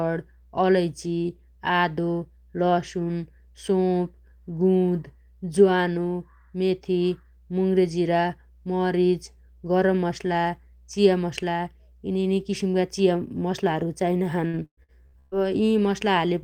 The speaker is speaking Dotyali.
अलैची आदो लसुण सोप गुंद ज्वानो मेथी मुंग्रे जिरा मरिच गरम मसला चिया मसला यिनियिनी किसिमगा चिया मसलाहरु चाइनाछन् । अब यी मसला